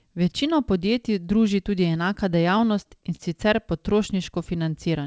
Večino podjetij druži tudi enaka dejavnost, in sicer potrošniško financiranje.